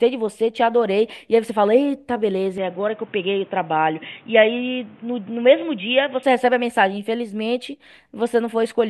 de você, te adorei". E aí você fala: "Eita, beleza, é agora que eu peguei o trabalho". E aí no, no mesmo dia você recebe a mensagem: "Infelizmente, você não foi